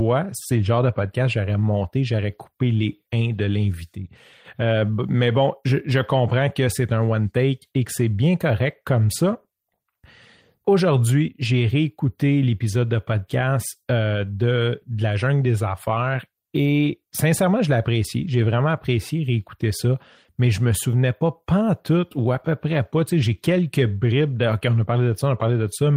vois, c'est le genre de podcast, j'aurais monté, j'aurais coupé les 1 hein de l'invité. Euh, mais bon, je, je, comprends que c'est un one take et que c'est bien correct comme ça. Aujourd'hui, j'ai réécouté l'épisode de podcast euh, de, la jungle des affaires et sincèrement, je l'apprécie. J'ai vraiment apprécié réécouter ça, mais je me souvenais pas pantoute ou à peu près pas. j'ai quelques bribes de OK, on a parlé de ça, on a parlé de ça,